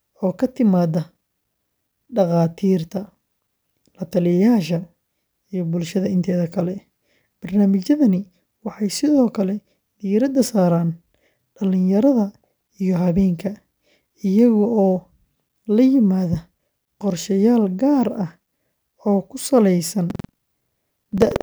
oo ka timaadda dhaqaatiirta, la-taliyeyaasha, iyo bulshada inteeda kale; barnaamijyadani waxay sidoo kale diiradda saaraan dhallinyarada iyo haweenka, iyagoo la yimaada qorshayaal gaar ah oo ku saleysan